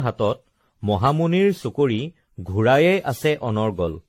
হাতত মহামুনিৰ চকৰি ঘূৰায়েই আছে অনৰ্গল